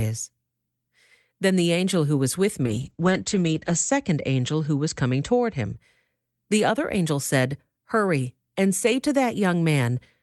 is. Then the angel who was with me went to meet a second angel who was coming toward him. The other angel said, Hurry, and say to that young man,